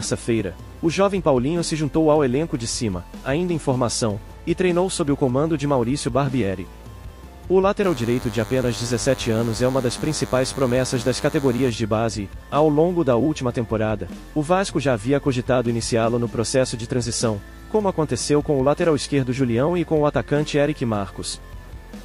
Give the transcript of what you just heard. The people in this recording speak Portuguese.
terça-feira, o jovem Paulinho se juntou ao elenco de cima, ainda em formação, e treinou sob o comando de Maurício Barbieri. O lateral direito de apenas 17 anos é uma das principais promessas das categorias de base. Ao longo da última temporada, o Vasco já havia cogitado iniciá-lo no processo de transição, como aconteceu com o lateral esquerdo Julião e com o atacante Eric Marcos.